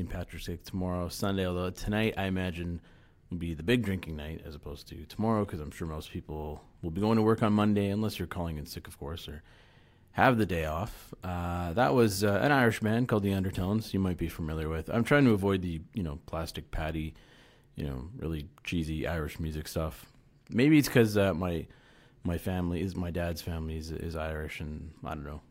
St. Patrick's Day tomorrow, Sunday, although tonight I imagine will be the big drinking night as opposed to tomorrow because I'm sure most people will be going to work on Monday, unless you're calling in sick, of course, or have the day off. Uh, that was uh, an Irish band called The Undertones. You might be familiar with. I'm trying to avoid the you know plastic Paddy, you know really cheesy Irish music stuff. Maybe it's because uh, my my family is my dad's family is, is Irish, and I don't know.